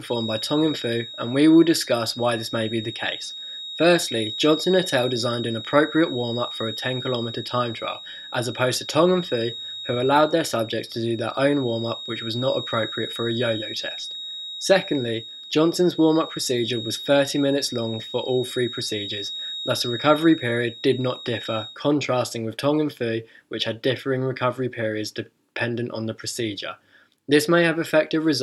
performed by Tong and Fu, and we will discuss why this may be the case. Firstly, Johnson et al. designed an appropriate warm up for a 10 km time trial, as opposed to Tong and Fu, who allowed their subjects to do their own warm up, which was not appropriate for a yo yo test. Secondly, Johnson's warm up procedure was 30 minutes long for all three procedures, thus, the recovery period did not differ, contrasting with Tong and Fu, which had differing recovery periods dependent on the procedure. This may have affected